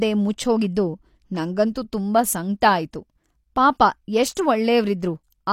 ಮುಚ್ಚ್‌ಹೋಗಿದ್ದು ನಂಗಂತೂ ತುಂಬಾ ಸಂಕ್ಟ ಆಯ್ತು.. ಪಾಪ ಎಷ್ಟ್‌ ಒಳ್ಳೇವ್ರಿದ್ರು